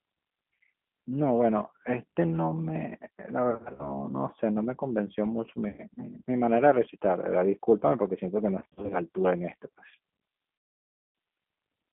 No, bueno, este no me, la verdad no, no sé, no me convenció mucho mi, mi- mi manera de recitar, de verdad, discúlpame porque siento que no estuve a la altura en esto, pues.